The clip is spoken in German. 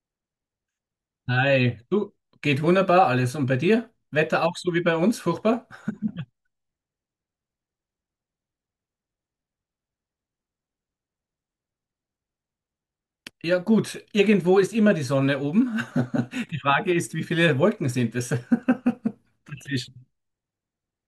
Hi, du, geht wunderbar alles. Und bei dir? Wetter auch so wie bei uns, furchtbar? Ja, gut, irgendwo ist immer die Sonne oben. Die Frage ist, wie viele Wolken sind es dazwischen?